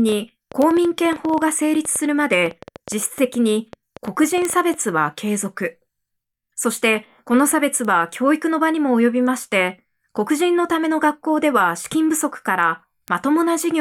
に公民権法が成立するまで実質的に黒人差別は継続。そしてこの差別は教育の場にも及びまして、黒人のための学校では資金不足からまともな授